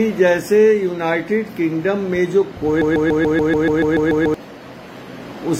जैसे United kingdom में जो कोयला